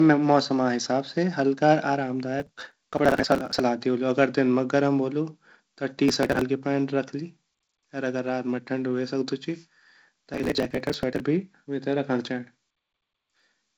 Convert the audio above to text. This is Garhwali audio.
मैं मौसम हिसाब से हल्का आराम दायक कपडा राखंडे सलहा दयोलु अगर दिन मा गरम वोलु ता टी-शर्ट अर हलकी पैंट रखे अर अगर रात मा ठण्डु वे सकदु ची ता वीते स्वेटर अर जैकेट भी राखंड चैन